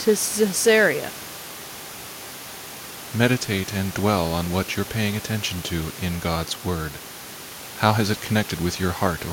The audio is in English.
to Caesarea. Meditate and dwell on what you're paying attention to in God's Word. How has it connected with your heart or